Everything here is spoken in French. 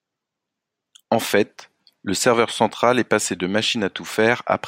En fait, le serveur central est passé de machine à tout faire à